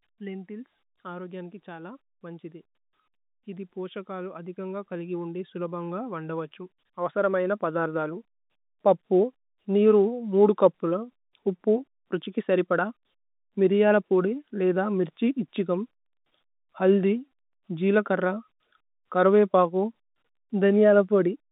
Lentils അരോഗിയനികി ഛല വന്ഛിദി ഇഥി। പോശകലു അധികന്ഗ കലിഗി ഉന്ദി സുലഭന്ഗ। വന്ദവഛു അവസരമയിന പദര്ദലു പപ്പു। നീരു കപ്പുല ഉപ്പു രുഛികി സരിപദ। മിരിയല പോദി, ലേധ, മിര്ഛി, ഇച്ഛിഗമ്। ഹല്ദി, ജീലകര്ര, കര്വേ പകു ധനിയല। പോദി